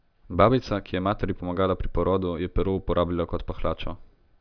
Babica, ki je materi pomagala pri porodu, je pero uporabila kot pahljačo.